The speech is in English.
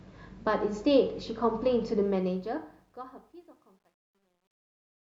but instead she complained to the manager got her piece of confectionery and wrote